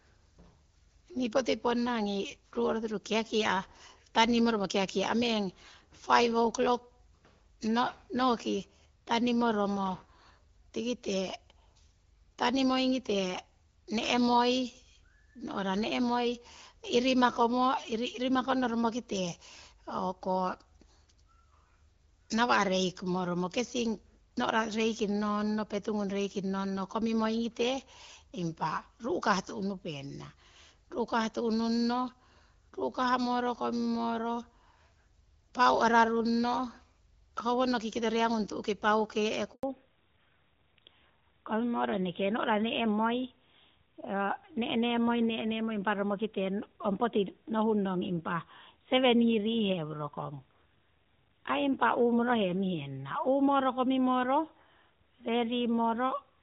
Nii poti ponnangii ruúritiru tanimoromo kiakia meng five oçlock tanimoromo tikite, tanimoinokite nora nehmoi irimakomo inmakongno romokite o'hko nawh raikmoromo petugung raiking nongno komimoikite impah ru'ka tu'nupenana impah ru'ka tu'nungno ruhkamoro komimoro pau ararung no. Howonoki kitoriyagung tu'ki paukeiyo komikeku komikeku eneke nora neh moi romokite nohungno ong poti impah seven vii nheworokong. Aii impah umorohe mihenana, u moro komimoro redi moro